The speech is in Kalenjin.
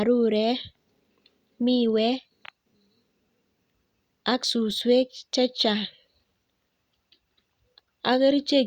marurek, miwek ak suswek chechang ak kerichek